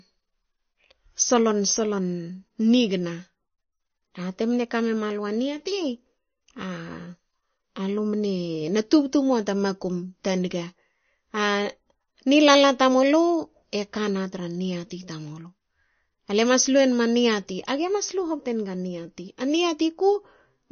solon. e solon nigna. A te mne kamemalu a niati. alu mne na tubtu mua ta makum a niga. A nilala tamulu. e kana tra niati tamulu. Alu e mas lu enma niati. age mas lu hobte nga niati. A niati ku